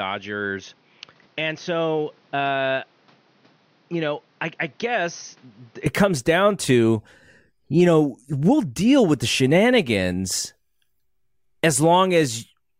Dodgers. And so uh, you know, I, I guess it comes down to you know, we'll deal with the shenanigans as long as